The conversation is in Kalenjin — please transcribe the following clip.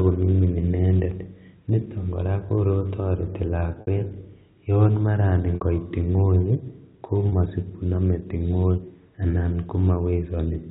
tokomingin inendet, niton koraa kokor kotoreti lakwet yon maran ingoit tingoek ii komosib konome tingoek anan komowesoni